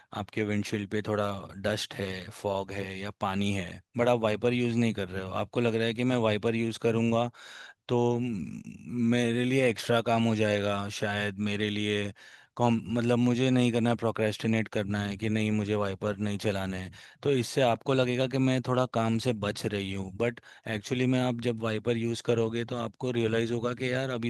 आपके विंडशील्ड पे थोड़ा डस्ट है फॉग है या पानी है बट आप वाइपर यूज़ नहीं कर रहे हो आपको लग रहा है कि मैं वाइपर यूज़ करूँगा तो म- मेरे लिए एक्स्ट्रा काम हो जाएगा शायद मेरे लिए कॉम मतलब मुझे नहीं करना है प्रोक्रेस्टिनेट करना है कि नहीं मुझे वाइपर नहीं चलाना है तो इससे आपको लगेगा कि मैं थोड़ा काम से बच रही हूँ बट एक्चुअली में आप जब वाइपर यूज़ करोगे तो आपको रियलाइज़ होगा कि यार अभी